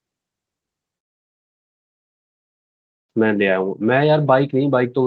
मैं ले आया हूँ मैं यार बाइक नहीं बाइक तो वो